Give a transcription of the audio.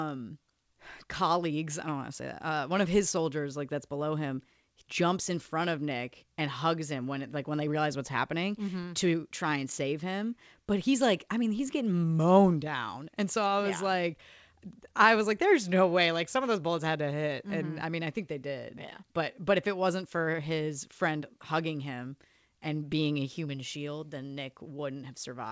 um colleagues i don't want to say that uh, one of his soldiers like that's below him jumps in front of nick and hugs him when like when they realize what's happening mm-hmm. to try and save him but he's like, I mean, he's getting mown down. And so I was yeah. like, I was like, there's no way. Like some of those bullets had to hit. Mm-hmm. And I mean, I think they did. Yeah. But but if it wasn't for his friend hugging him and being a human shield, then Nick wouldn't have